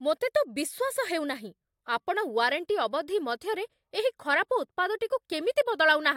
ମୋତେ ତ ବିଶ୍ଵାସ ହେଉନାହିଁ, ଆପଣ ୱାରେଣ୍ଟି ଅବଧି ମଧ୍ୟରେ ଏହି ଖରାପ ଉତ୍ପାଦଟିକୁ କେମିତି ବଦଳାଉ